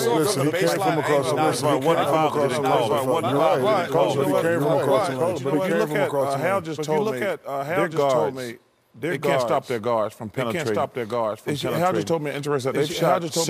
saw it from the baseline angle, listen, he came like from he across the lane. It wasn't a foul because he uh, didn't call it. You're right. But, he didn't call it, but he came from across the lane. But if you look at uh, Hal, just told me their guards, they can't stop their guards from penetrating. Hal just told me interesting that they've shot